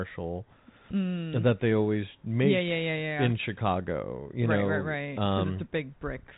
Marshall mm. that they always make yeah, yeah, yeah, yeah. in Chicago. You right, know, right, right, right. Um, it's a big brick.